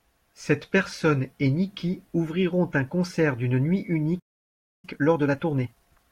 Cette personne et Nicki ouvriront un concert d'une nuit unique lors de la tournée.